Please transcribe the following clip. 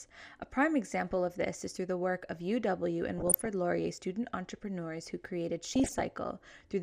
A prime example of this is through the work of UW and Wilfrid Laurier student entrepreneurs who created She Cycle through